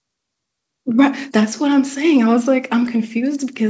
Right. That's what I'm saying. I was like, I'm confused because